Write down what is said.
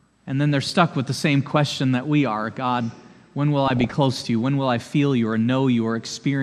And then they're stuck with the same question that we are God, when will I be close to you? When will I feel you or know you or experience